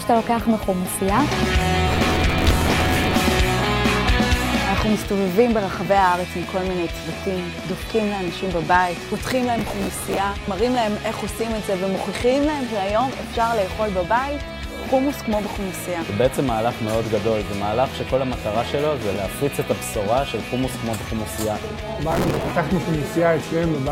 שאתה לוקח מחומוסייה. אנחנו מסתובבים ברחבי הארץ עם כל מיני צוותים, דופקים לאנשים בבית, פותחים להם חומוסייה, מראים להם איך עושים את זה ומוכיחים להם שהיום אפשר לאכול בבית חומוס כמו בחומוסייה. זה בעצם מהלך מאוד גדול, זה מהלך שכל המטרה שלו זה להפיץ את הבשורה של חומוס כמו בחומוסייה. באנו ופתחנו חומוסייה אצלם בבית,